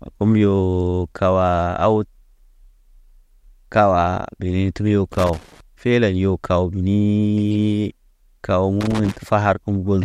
kum yo kawa aw wud. Kawa bin yo turi yo kaw, fila yo kaw bini. Kaw wu wunt far kum gol